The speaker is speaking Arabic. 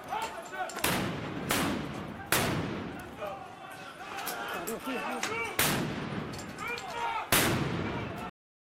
في حاجة